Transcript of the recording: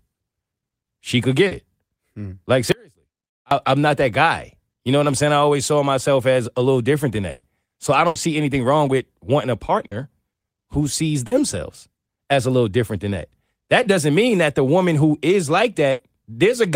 she could get it. Hmm. Like I, I'm not that guy. You know what I'm saying? I always saw myself as a little different than that. So I don't see anything wrong with wanting a partner who sees themselves as a little different than that. That doesn't mean that the woman who is like that, there's a